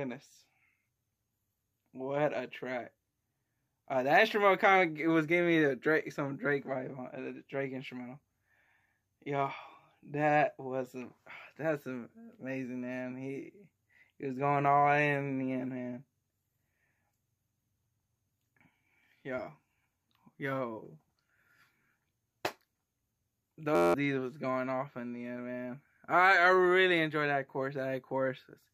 goodness. What a track. Uh, the instrumental kind of was giving me the Drake, some Drake vibe, on, uh, the Drake instrumental. Yo that was a, that's amazing, man. He he was going all in, in the end, man. Yo, yo, those these was going off in the end, man. I I really enjoyed that course. That course